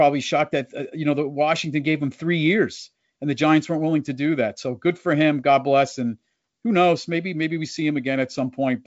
probably shocked that uh, you know the Washington gave him three years, and the Giants weren't willing to do that. So good for him. God bless. And who knows? Maybe maybe we see him again at some point.